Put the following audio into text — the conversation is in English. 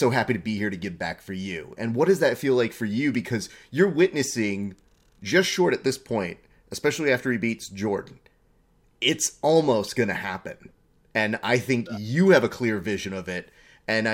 so happy to be here to give back for you. And what does that feel like for you? Because you're witnessing just short at this point, especially after he beats Jordan, it's almost going to happen. And I think you have a clear vision of it. And